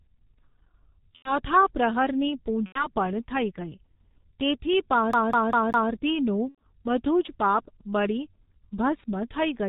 ચોથા પ્રહરની પૂજા પણ થઇ ગઇ, તેથી પારધીનું બઘું જ પાપ બળી ભસ્મ થઇ